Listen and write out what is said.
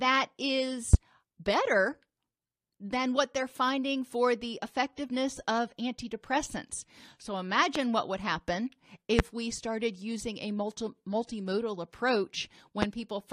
that is better than what they're finding for the effectiveness of antidepressants. So imagine what would happen if we started using a multi- multimodal approach when people